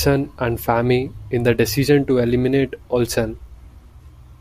Wesson and Famie in the decision to eliminate Olson.